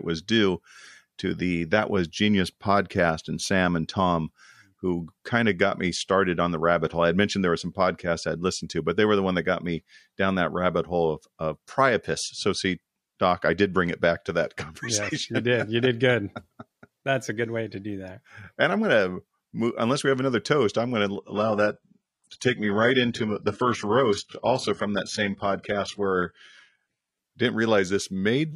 was due to the That Was Genius podcast and Sam and Tom, who kind of got me started on the rabbit hole. I had mentioned there were some podcasts I'd listened to, but they were the one that got me down that rabbit hole of, of Priapus. So, see, Doc, I did bring it back to that conversation. Yes, you did. You did good. That's a good way to do that. And I'm going to, unless we have another toast, I'm going to allow that to take me right into the first roast, also from that same podcast where didn't realize this made